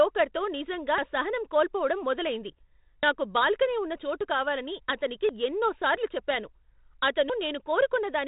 బ్రోకర్తో నిజంగా నా సహనం కోల్పోవడం మొదలయింది. నాకు బాల్కనీ ఉన్న చోటు కావాలని అతనికి ఎన్నో సార్లు చెప్పాను. అతను నేను కోరుకున్నదానికి